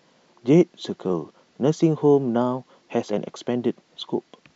jade circle nursing home now has an expanded scope